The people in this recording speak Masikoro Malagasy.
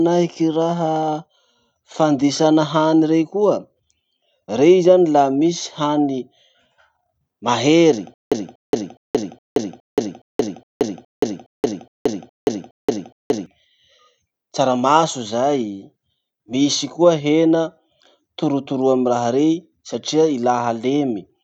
manahaky raha fandisana hany rey koa, rey zany laha misy hany mahery tsaramaso zay, misy koa hena torotoro amy raha rey satria ilà halemy.